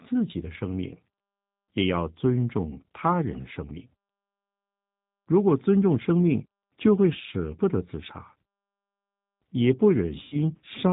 自己的生命，也要尊重他人的生命。如果尊重生命，就会舍不得自杀，也不忍心伤